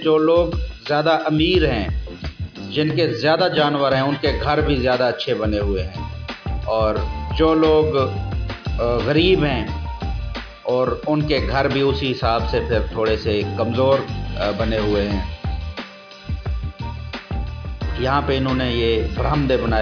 जो लोग ज़्यादा अमीर हैं जिनके ज़्यादा जानवर हैं उनके घर भी ज़्यादा अच्छे बने हुए हैं और जो लोग गरीब हैं और उनके घर भी उसी हिसाब से फिर थोड़े से कमज़ोर बने हुए हैं यहाँ पे इन्होंने ये बरामदे बनाए